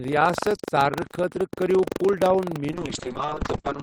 ریاست ژارنہٕ خٲطرٕ کٔرِو پل ڈاؤن مینو استعمال تہٕ پَنُن